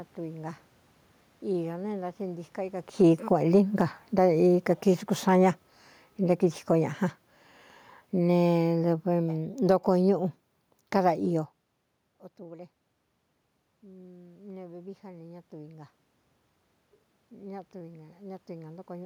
ñatui nga iñō ne é ntá tsɨ ntika ikakii kueꞌēnti nga ntáikakii dku xanña itákii siko ñaꞌa a ne dv ntoko ñꞌu káda io otuvre nevvi já ñái añáti ngā ntóko